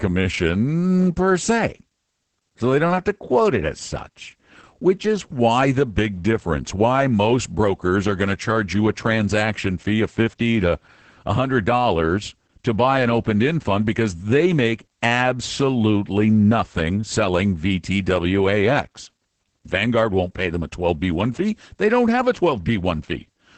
commission per se. So they don't have to quote it as such, which is why the big difference, why most brokers are going to charge you a transaction fee of 50 to $100 to buy an open end fund because they make absolutely nothing selling VTWAX. Vanguard won't pay them a 12B1 fee. They don't have a 12B1 fee.